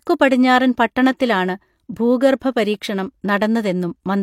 പടിഞ്ഞാറൻ പട്ടണത്തിലാണ് ഭൂഗർഭ പരീക്ഷണം നടന്നതെന്നും